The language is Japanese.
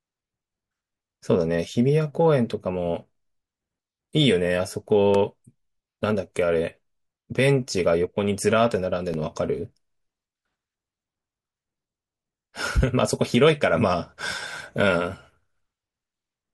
そうだね。日比谷公園とかもいいよね。あそこ、なんだっけ、あれ。ベンチが横にずらーって並んでるのわかる まあ、あそこ広いから、まあ。うん。